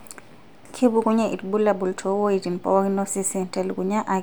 kepukunye irbulabul too woitin pookin osesen telukunya